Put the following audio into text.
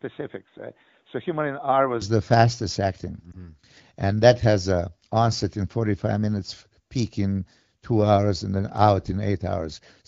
specifics. Right? So Humulin R was the fastest acting, mm-hmm. and that has a onset in 45 minutes, peak in two hours and then out in eight hours.